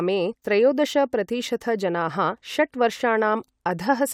त्रयोदश प्रतिशथ जनाः षट् वर्षाणाम् अधः